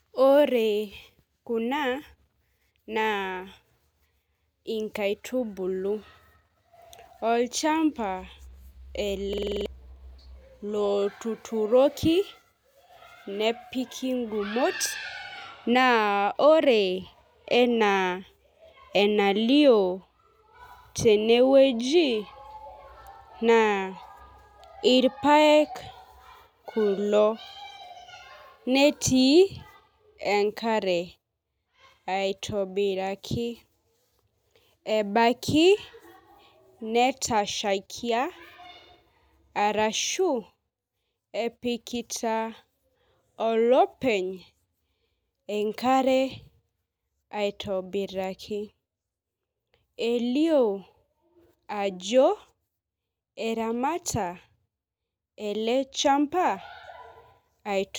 Ore kuna naa nkaitubulu, olchamba ele lotuturoki nepiki ngumot , naa ore enaa enalio tenewueji naa irpaek kulo netii enkare aitobiraki. Ebaiki netashaikia arashu epikita olopeny enkare aitobiraki. Elio ajo egira olopeny eleshamba